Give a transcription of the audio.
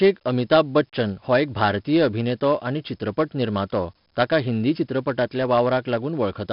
अमिताभ बच्चन हो एक भारतीय अभिनेतो आनी चित्रपट निर्मातो, ताका हिंदी चित्रपटांतल्या वावराक लागून वळखतात.